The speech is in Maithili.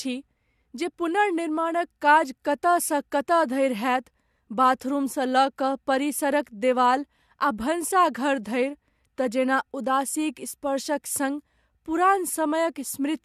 छी जे पुनर्निर्माणक काज कतयसँ कतय धरि होयत, बाथरूमसँ लऽ कऽ परिसरक देवाल आ भनसाघर धरि तँ जेना उदासीक स्पर्शक सङ्ग पुरान समयक स्मृतिक